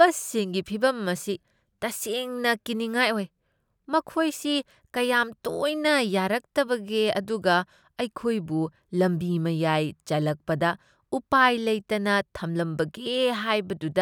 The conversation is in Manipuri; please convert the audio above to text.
ꯕꯁꯁꯤꯡꯒꯤ ꯐꯤꯕꯝ ꯑꯁꯤ ꯇꯁꯦꯡꯅ ꯀꯤꯅꯤꯡꯉꯥꯏ ꯑꯣꯏ! ꯃꯈꯣꯏ ꯁꯤ ꯀꯌꯥꯝ ꯇꯣꯏꯅ ꯌꯥꯔꯛꯇꯕꯒꯦ ꯑꯗꯨꯒ ꯑꯩꯈꯣꯏꯕꯨ ꯂꯝꯕꯤ ꯃꯌꯥꯏ ꯆꯜꯂꯛꯄꯗ ꯎꯄꯥꯏ ꯂꯩꯇꯅ ꯊꯝꯂꯝꯕꯒꯦ ꯍꯥꯏꯕꯗꯨꯗ